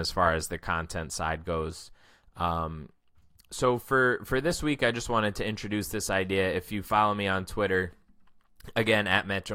as far as the content side goes. Um, so for for this week, I just wanted to introduce this idea. If you follow me on Twitter, again at Matt